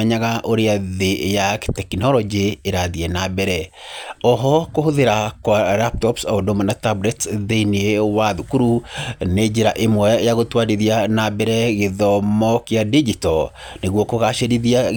makĩmenyaga ũrĩa thĩ ya tekinoronjĩ ĩrathiĩ na mbere. O ho kũhũthĩra kwa laptops o ũndũ ũmwe na tablets thĩinĩ wa thukuru, nĩ njĩra ĩmwe ya gũtwarithia na mbere gĩthomo kĩa ndijito nĩguo kũgacirithia